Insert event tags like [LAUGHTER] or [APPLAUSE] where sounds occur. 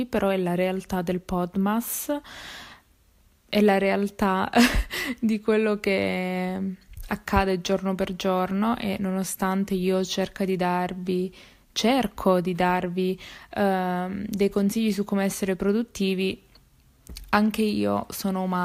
però è la realtà del Podmas, è la realtà [LAUGHS] di quello che accade giorno per giorno e nonostante io cerca di darvi, cerco di darvi eh, dei consigli su come essere produttivi, anche io sono